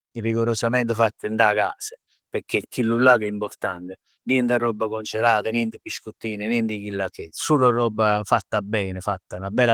è rigorosament fatt dint 'a cas, pecchè è chillullà che è importante. Nè roba congelata, niente biscuttin, nient 'e chillillà che, sul robb fatta bene, 'na bella